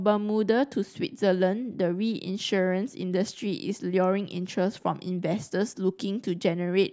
Bermuda to Switzerland the reinsurance industry is luring interest from investors looking to generate